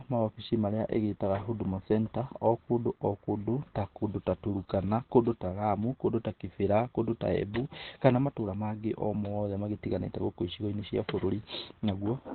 mawobici marĩa ĩgĩtaga Huduma Center, o kũndũ o kũndũ ta kũndũ ta Turukana, kũndũ ta Lamu, kũndũ ta Kĩbĩra, kũndũ ta Embu kana o matũra o mangĩ o mothe marĩa magĩtiganĩte gũkũ icigoinĩ cia bũrũri. Naguo